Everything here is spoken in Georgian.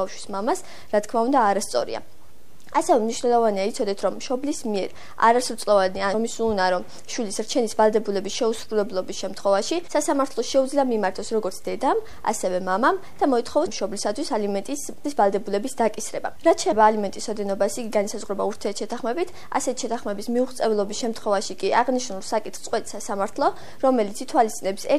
ბავშვის მამას, რა თქმა უნდა, არასწორია. ასე მნიშვნელოვანია იცოდეთ რომ შობლის მიერ არასრულწლოვანი ან შრომის უნა რომ შვილის რჩენის ვალდებულების შეუსრულებლობის შემთხვევაში სასამართლო შეუძლია მიმართოს როგორც დედამ, ასევე მამამ და მოითხოვოს მშობლისათვის ალიმენტის ვალდებულების დაკისრება. რაც შეეხება ალიმენტის ოდენობას, იგი განსაზღვრება ურთიერთ შეთანხმებით, ასეთ შეთანხმების მიუღწევლობის შემთხვევაში კი აღნიშნულ საკითხს წვეთს სასამართლო, რომელიც ითვალისწინებს